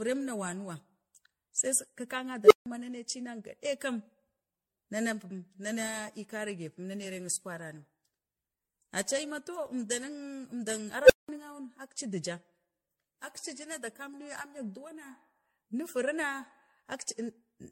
na wanuwa, se kəkana dalhiya ma, na nem cinan gaɗi kam, na nan pum, nana karege pum, na ne sukwarunan, aci aima to əmdanin əmɗan arakan na akci du ja, akci ju na da kemnuyi amyak duwa, na, na viruna akci nini